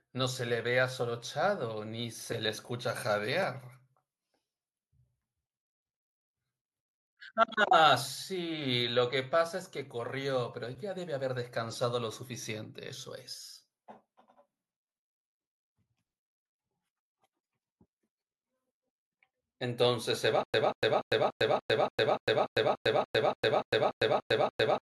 No se le ve asorochado ni se le escucha jadear. Ah, sí, lo que pasa es que corrió, pero ya debe haber descansado lo suficiente, eso es. Entonces se va.